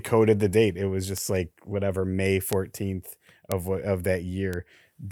decoded the date. It was just like whatever May fourteenth of what of that year